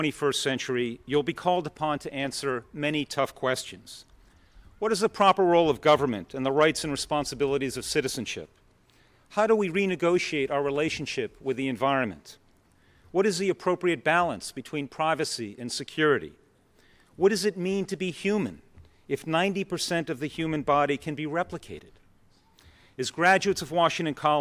21st century, you'll be called upon to answer many tough questions. What is the proper role of government and the rights and responsibilities of citizenship? How do we renegotiate our relationship with the environment? What is the appropriate balance between privacy and security? What does it mean to be human if 90% of the human body can be replicated? As graduates of Washington